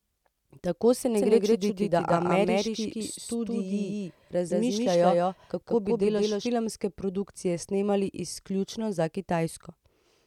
Tako se ne gre čuditi, da ameriški studii razmišljajo, kako bi delež filmske produkcije snemali izključno za Kitajsko.